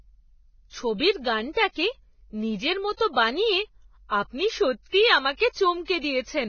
ছবির গানটাকে নিজের মতো বানিয়ে আপনি সত্যিই আমাকে চমকে দিয়েছেন!